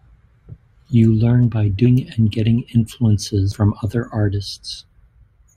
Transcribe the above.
You learn by doing and getting influences from other artists.